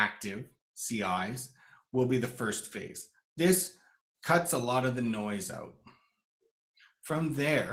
active CIs will be the first phase. This cuts a lot of the noise out. From there,